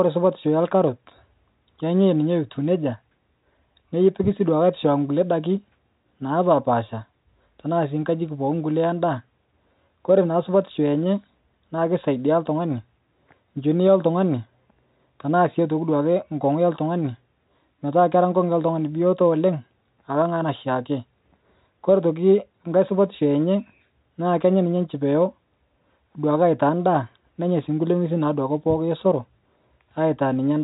ore esupatisho orkarot na kenyae ninye etiu nejia nepikisi nkulie dakin napashpasha kulie enda kore na supatisho enye na kisaidia oltungani tanaa nkongu oltungani metaaketaa ngongu oltungani bioto oleng alang enaake, oito aitoki enkae supatisho enye na kenyai aitaa ndaa nenya si nkulie ngwesin aosero aitaa ninye